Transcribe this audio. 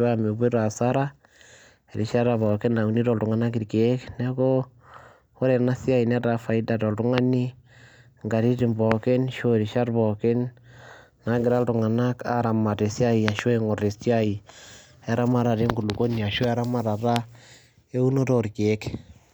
aa mepito asara erishata pookin naunito iltunganak irkee, neeku ore ena siai netaa faida toltungani nkatitin pookin ashu irishat pookin. naagira iltunaganak aaramat ashu aingor esiai, eramatat enkulupuoni. ashu eramatat eunoto oorkeek.